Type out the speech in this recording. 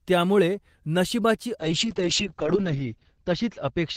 त्यामुळे नशिबाची ऐशी तैशीकडूनही तशीच अपेक्षा